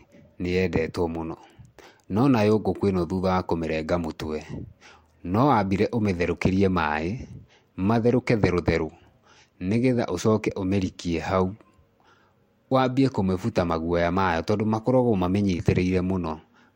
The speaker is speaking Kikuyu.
nĩyendetwo mũno, no nayo ngũkũ ĩno thutha wa kũmĩrenga mũtwe no wambire ũmĩtherũkĩrie maĩ, matherũke therũ therũ nĩgetha ũcoke ũmĩrike hau, wambie kũmĩbuta maguoya mayo tondũ makoragwo mamĩnyitĩrĩire mũno